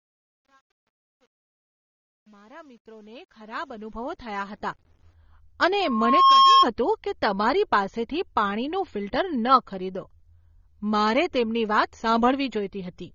ગ્રાહક કહે છે, મારા મિત્રોને ખરાબ અનુભવો થયા હતા અને મને કહ્યું હતું કે તમારી પાસેથી પાણીનું ફિલ્ટર ન ખરીદો, મારે તેમની વાત સાંભળવી જોઈતી હતી.